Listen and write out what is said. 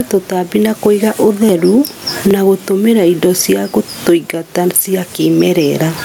tũtambi na kuiga ũtheru na gũtũmĩra indo cia gũtũingata cia kĩmerera